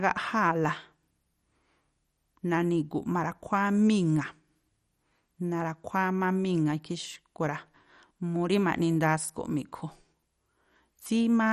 nagaꞌjáa̱la, nani̱gu̱ꞌ ma̱ra̱khuáá míŋa̱, na̱ra̱khuáá má míŋa̱ꞌ ikhí xkui̱ rá, mu rí ma̱ꞌni ndasko̱ꞌ miꞌkhu, tsímáá